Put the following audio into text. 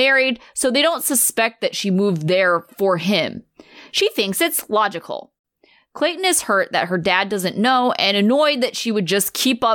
married so they don't suspect that she moved there for him. She thinks it's logical. Clayton is hurt that her dad doesn't know and annoyed that she would just keep